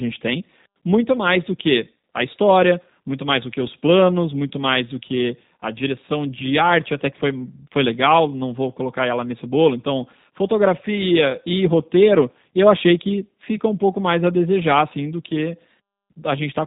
gente tem, muito mais do que a história, muito mais do que os planos, muito mais do que a direção de arte, até que foi, foi legal, não vou colocar ela nesse bolo. Então, fotografia e roteiro, eu achei que fica um pouco mais a desejar, assim, do que a gente está